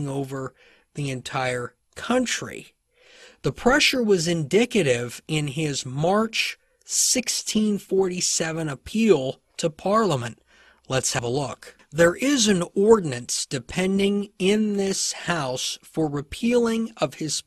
over the entire country. The pressure was indicative in his March 1647 appeal to Parliament. Let's have a look. There is an ordinance depending in this House for repealing of his